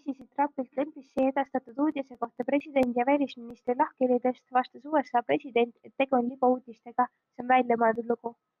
küsisid Trumpilt NBC edastatud uudise kohta presidendi ja välisministri lahkhelidest, vastas USA president, et tegu oli libauudistega - see on väljamõeldud lugu.